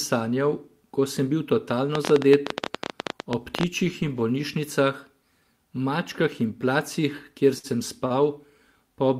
sanjal, ko sem bil totalno zadet, o ptičih in bolnišnicah, mačkah in placih, kjer sem spal, pa o